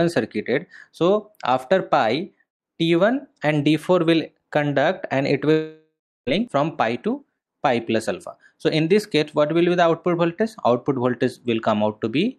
circuited. So after pi T1 and D4 will conduct and it will swiveling from pi to pi plus alpha. So in this case what will be the output voltage? Output voltage will come out to be